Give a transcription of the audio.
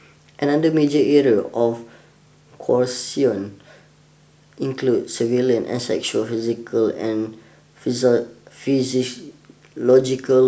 another major area of coercion include surveillance and sexual physical and